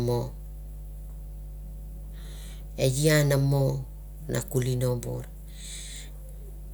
mo e i ana a mo na kuli no bun